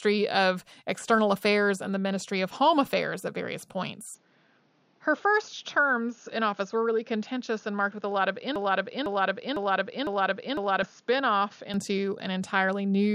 of External Affairs and the Ministry of Home Affairs at various points. Her first terms in office were really contentious and marked with a lot of infighting a spin off into an entirely new